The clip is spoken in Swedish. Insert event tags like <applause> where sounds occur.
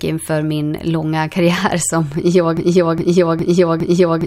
inför min långa <laughs> karriär som yogalärare.